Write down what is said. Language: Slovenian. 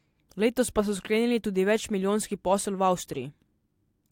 Letos pa so sklenili tudi več milijonski posel v Avstriji.